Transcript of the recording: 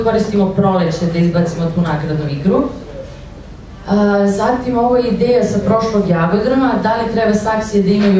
koristimo proleće da izbacimo tu nagradnu igru. E, zatim ovo je ideja sa prošlog jagodrama, da li treba saksije da imaju